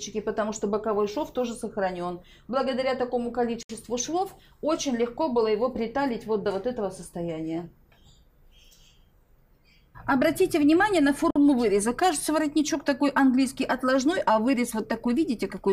потому что боковой шов тоже сохранен. Благодаря такому количеству швов очень легко было его приталить вот до вот этого состояния. Обратите внимание на форму выреза. Кажется, воротничок такой английский отложной, а вырез вот такой, видите, какой